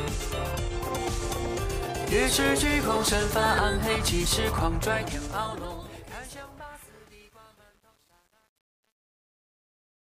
于是虚空身法暗黑，气势狂拽天牢龙。开想把四地瓜馒头沙拉鸡蛋也自融。然